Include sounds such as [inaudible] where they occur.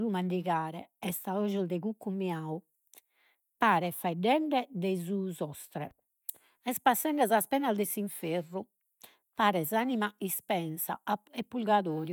lu mandigare, est a ojos de cuccummiau. Pares faeddende dai su sostre, est passende sas penas de s'inferru, pares anima ispensa [hesitation] 'e Pulgadoriu,